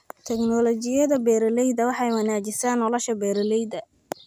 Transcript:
Tignoolajiyada beeralayda waxay wanaajisaa nolosha beeralayda.